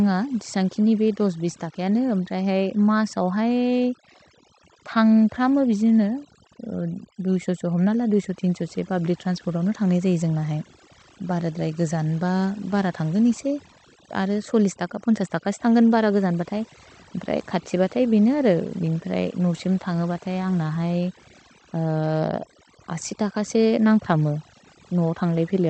थन्ग्ग, जिसन्ग्किनि बे दस-बीस स्तक याने। म्प्रए है म सव् है थन्ग् प्रम बित्न। दो सौ-दो सौ हुम्न लन, दो सौ-तीन सौ पुब्लिच् त्रन्स्पोर्ततिओन् थन्ग्ने जेय हिजन्ग्न है। भरतो खलम्ने गजन् ब। भरतो थन्ग्ग निसे। अर सोलि स्तक, पोन्छ स्तक स्तन्गन् बरतो खलम्ने गजन् ब थै। म्प्रए खति ब थै बिन। म्प्रए नोउ सिम् थन्ग्ग ब थै अन्ग न है। असि स्तक से नन्ग् प्रम। नोउ थन्ग् लेपे